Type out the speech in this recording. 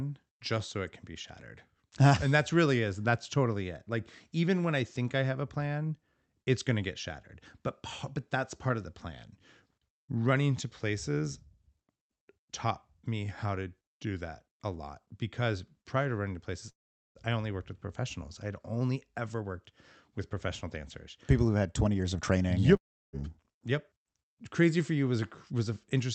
just so it can be shattered. Ah. and that's really is. That's totally it. Like, even when I think I have a plan, it's going to get shattered. But, but that's part of the plan. Running to places top me how to do that a lot because prior to running to places, I only worked with professionals. i had only ever worked with professional dancers, people who had 20 years of training. Yep. And- yep. Crazy for You was a was an interesting